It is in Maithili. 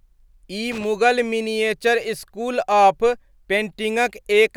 E Mughal miniature school of पेण्टिङ्गक एक